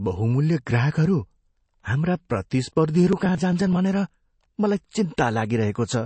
बहुमूल्य ग्राहकहरू हाम्रा प्रतिस्पर्धीहरूकहाँ जान्छन् भनेर मलाई चिन्ता लागिरहेको छ।